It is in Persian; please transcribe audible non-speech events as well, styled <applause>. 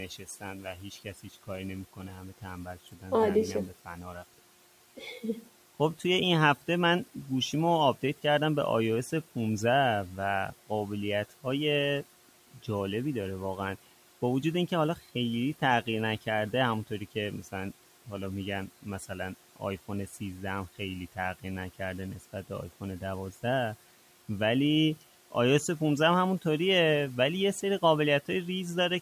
نشستن و هیچ کسی هیچ کاری نمیکنه همه تنبل شدن زمینم به فنا رفته <laughs> خب توی این هفته من گوشیمو آپدیت کردم به iOS 15 و قابلیت های جالبی داره واقعا با وجود اینکه حالا خیلی تغییر نکرده همونطوری که مثلا حالا میگن مثلا آیفون 13 هم خیلی تغییر نکرده نسبت به آیفون 12 ولی iOS 15 هم همونطوریه ولی یه سری قابلیت های ریز داره